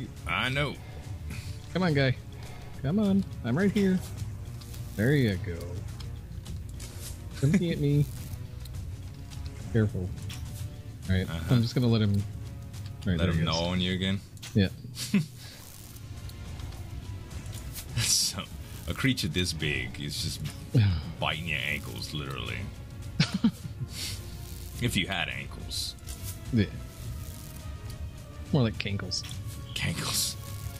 I know. Come on, guy. Come on. I'm right here. There you go. Come at me. Careful. All right. uh-huh. I'm just going to let him... Right, let him gnaw on you again? Yeah. so, a creature this big is just biting your ankles, literally. if you had ankles. Yeah. More like cankles. Cankles.